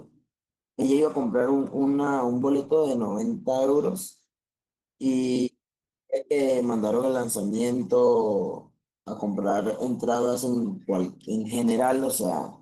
ella iba a comprar un, una- un boleto de noventa euros y eh, mandaron el lanzamiento a comprar entradas en, cual- en general, o sea,